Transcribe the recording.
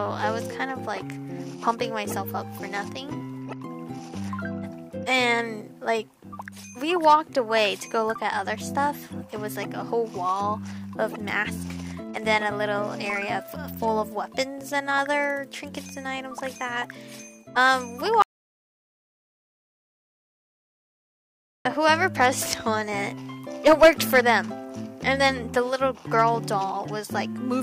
I was kind of like pumping myself up for nothing. And, like, we walked away to go look at other stuff. It was like a whole wall of masks and then a little area full of weapons and other trinkets and items like that. Um, we walked but whoever pressed on it, it worked for them. And then the little girl doll was like moving